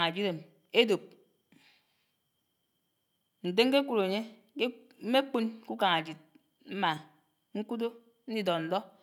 ukáñ'ájid'm édob. Ñté ñkékud ányé mmékpon k'ukáñ ájíd mmà ñkudó, ñni dó ñdó.